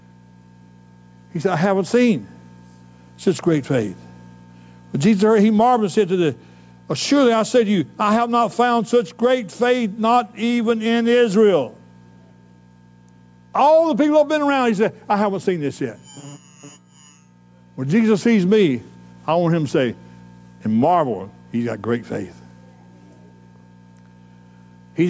He said, I haven't seen such great faith. But Jesus heard, he marveled and said to the, Surely I say to you, I have not found such great faith, not even in Israel. All the people have been around, he said, I haven't seen this yet. When Jesus sees me, I want him to say, and marvel, he's got great faith. He said,